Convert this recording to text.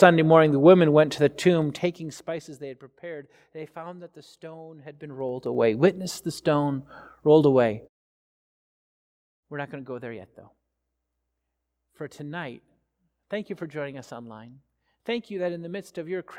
Sunday morning, the women went to the tomb taking spices they had prepared. They found that the stone had been rolled away. Witness the stone rolled away. We're not going to go there yet, though. For tonight, thank you for joining us online. Thank you that in the midst of your